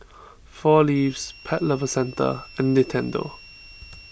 four Leaves Pet Lovers Centre and Nintendo